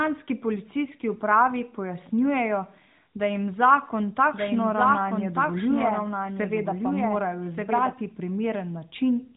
policijski upravi pojasnjujejo, da jim zakon takšno ravnanje dovoljuje, seveda pa morajo izbrati primeren način